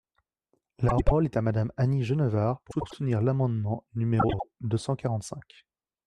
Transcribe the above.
La parole est à Madame Annie Genevard, pour soutenir l’amendement numéro deux cent quarante-cinq.